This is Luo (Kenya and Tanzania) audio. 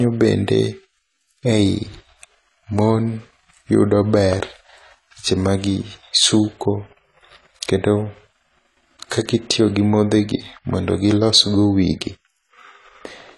bende ei mon yudo ber seche ma gi suko. Kendo kakitiyo gi modhi gi mondo gilos go wigi.